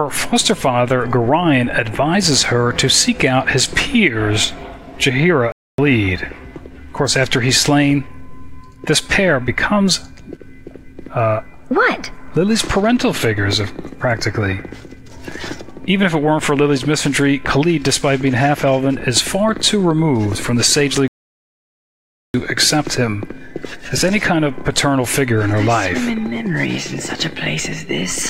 foster father, Gorion, advises her to seek out his peers, Jaheira Khalid. Of course, after he's slain, this pair becomes. Uh, what? Lilly's parental figures, practically. Even if it weren't for Lilly's misinfantry, Khalid, despite being half elven, is far too removed from the sagely to accept him as any kind of paternal figure in her There's life. Swimming memories in such a place as this.